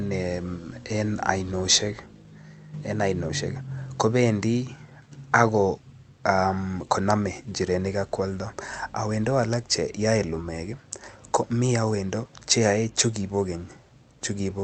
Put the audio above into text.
ee oinoshek en oinoshek kobendi ak konome njirenik ak kwoldo, owendo alak cheyoe lumeek ii ko miten awendo che yoe chukipo keny